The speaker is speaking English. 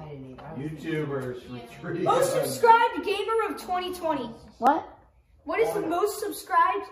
YouTubers retreat. Most subscribed gamer of 2020. What? What is the most subscribed